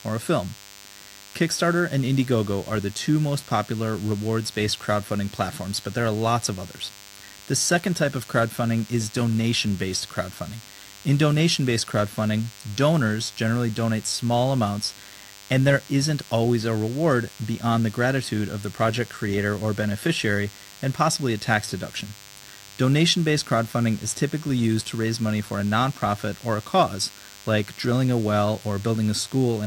or a film. Kickstarter and Indiegogo are the two most popular rewards based crowdfunding platforms, but there are lots of others. The second type of crowdfunding is donation based crowdfunding. In donation based crowdfunding, donors generally donate small amounts, and there isn't always a reward beyond the gratitude of the project creator or beneficiary and possibly a tax deduction. Donation based crowdfunding is typically used to raise money for a nonprofit or a cause, like drilling a well or building a school in